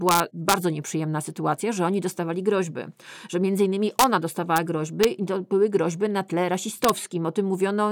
była bardzo nieprzyjemna sytuacja, że oni dostawali groźby. Że między innymi ona dostawała groźby i to były groźby na tle rasistowskim. O tym mówiono